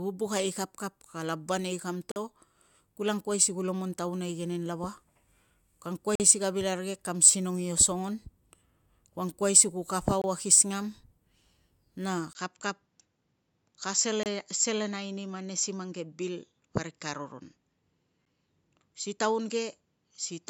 vubukai i kapkap ka laba nei kam to, kula angkuai si ku lomon taun a igenen lava, ka angkuai si ka vil arikek kam sinong i osongon, ku angkuai si ku kapau a kisingam na kapkap ka selenai nim ane si mang ke bil parik ka roron. Si taun ke, si